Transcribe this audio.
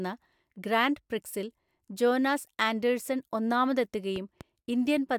grand പ്രിക്സിൽ Jonas Andersson ഒന്നാമതെത്തുകയും Indian